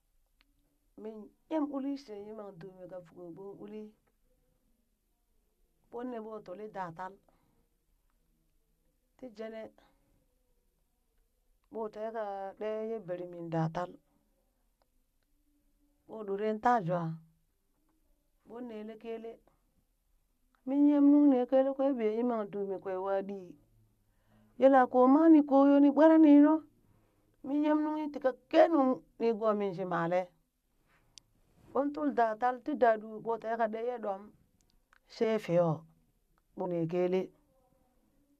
min yem uuli she yimang duumi ƙaa voko, ɓong uli ɓon nee ɓoo tuli datal, tii jene ɓoo tee ka ɗee ye bermii da tal ɓoo doree ta jawa ɓoon nele kelee min yem nung nee kelee kwee ɓiye yimang duumi kwee wa ɗii yela koo manii koo yoo nii ɓwere ni nuu min yem nue tikekenu nigoo min shi malee, ɓong tul datal tii da duu ɓoo teka ɗee yee ɗom, she yee fiyo, ɓoo ne kelee